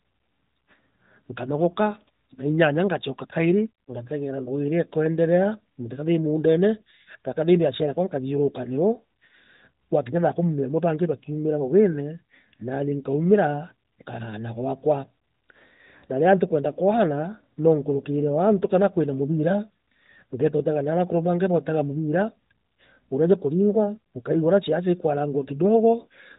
nkanogoka, thaa inyanya ngachoka kairi ngategeera ngugi iria ikwenderea, kethira i muundene na kethera i biashara eekwa nkathiurunka neo, gwakinya thaa kumi na imwe baangi bakiumira ngugine nani nkaumira nkaana gwakwa. Na riria ntikwenda kwaana, no nkurukire o aantu kwethea kwina mubiira, ngeeta utega naa akuru bangi botega mubira uria jukuringwa, nkaigua uria ciaca ikwarangua kidogo